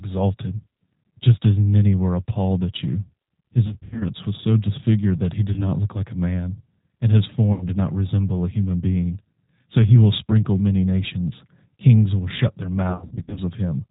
exalted. Just as many were appalled at you. His appearance was so disfigured that he did not look like a man, and his form did not resemble a human being. So he will sprinkle many nations. Kings will shut their mouths because of him,